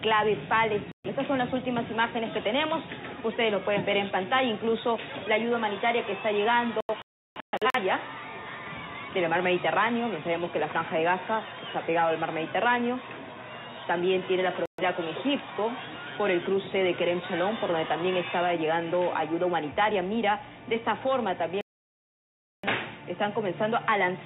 enclave palestino. Estas son las últimas imágenes que tenemos, ustedes lo pueden ver en pantalla, incluso la ayuda humanitaria que está llegando a la playa del mar Mediterráneo, no sabemos que la franja de Gaza está pegado al mar Mediterráneo, también tiene la frontera con Egipto por el cruce de Kerem Shalom, por donde también estaba llegando ayuda humanitaria. Mira, de esta forma también están comenzando a lanzar